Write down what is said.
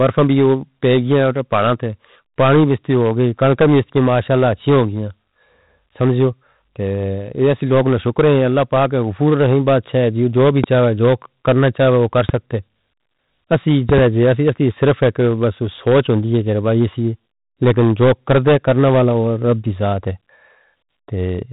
برفاں بھی پے گیا ہیں پاہڑاں تے پانی بستے ہو گئے کھڑکاں بھی اس کی ماشاءاللہ اچھی ہو گیا ہیں سمجھو۔ اسی لوگ نے شکر ہیں اللہ پاک غفور رحیم بھی اچھا ہے جو بھی چاہو ہے جو کرنا چاہو ہے وہ کر سکتے۔ ہم صرف سوچوں جی ہیں یعنی لیکن جو کردے کرنے والا وہ رب دی ذات